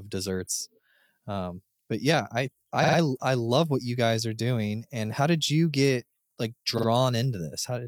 desserts. Um, but yeah, I I I love what you guys are doing. And how did you get like drawn into this? How did